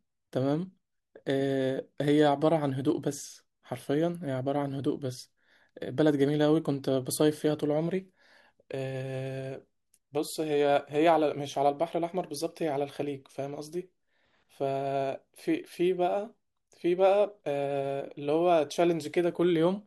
تمام آه، هي عبارة عن هدوء بس حرفيا هي عبارة عن هدوء بس آه، بلد جميلة أوي كنت بصيف فيها طول عمري آه، بص هي هي على مش على البحر الأحمر بالظبط هي على الخليج فاهم قصدي ففي في بقى في بقى آه، اللي هو تشالنج كده كل يوم